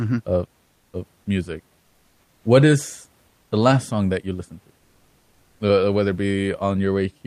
mm-hmm. of of music. What is the last song that you listened to, uh, whether it be on your way